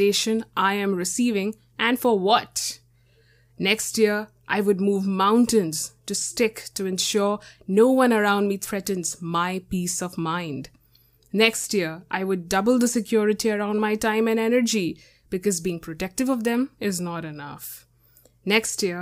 validation I am receiving and for what? Next year, I would move mountains to stick to ensure no one around me threatens my peace of mind. Next year, I would double the security around my time and energy because being protective of them is not enough. Next year,